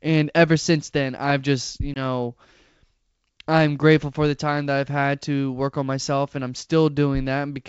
And ever since then, I've just, you know, I'm grateful for the time that I've had to work on myself, and I'm still doing that and